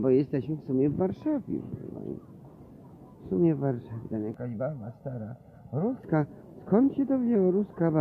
bo jesteśmy w sumie w Warszawie. W sumie w Warszawie. Tam jakaś baba stara. Ruska. Skąd się to wzięło? Ruska